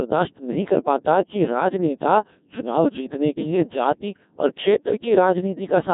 बर्दाश्त नहीं कर पता कि राजनेता चुनाव जीतने के लिए जाति और क्षेत्र की राजनीति का